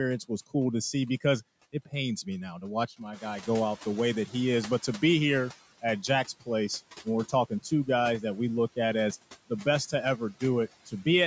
was cool to see because it pains me now to watch my guy go out the way that he is. But to be here, at Jack's Place when we're talking two guys that we look at as the best to ever do it, to be